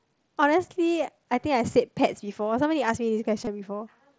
honestly I think I said pets before somebody ask me this question before